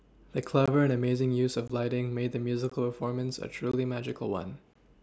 the clever and amazing use of lighting made the musical performance a truly magical one